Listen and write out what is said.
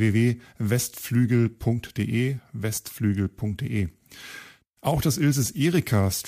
www.westflügel.de, westflügel.de. Auch das Ilses Erika